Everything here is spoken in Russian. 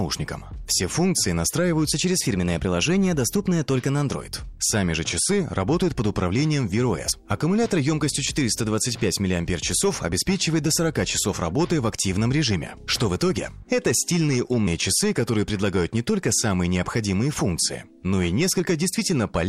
наушникам. Все функции настраиваются через фирменное приложение, доступное только на Android. Сами же часы работают под управлением Vero S. Аккумулятор емкостью 425 мАч обеспечивает обеспечивает до 40 часов работы в активном режиме. Что в итоге? Это стильные умные часы, которые предлагают не только самые необходимые функции, но и несколько действительно